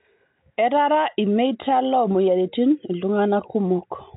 Etara lmeita loo moyiariti ltunga'ana kumok